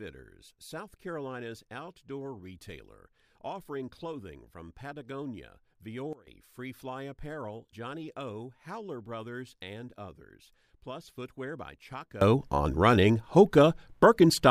Outfitters, South Carolina's outdoor retailer, offering clothing from Patagonia, Vuori, Free Fly Apparel, Johnnie-O, Howler Brothers, and others, plus footwear by Chaco, On Running, Hoka, Birkenstock,